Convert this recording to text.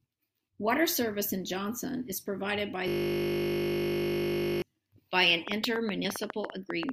Water service in Johnson is provided by by an inter-municipal agreement.